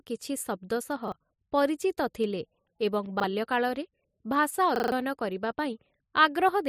କିଛି ଶବ୍ଦ ସହ ପରିଚିତ ଥିଲେ ଏବଂ ବାଲ୍ୟକାଳରେ ଭାଷା ଅଧ୍ୟୟନ କରିବା ପାଇଁ ଆଗ୍ରହ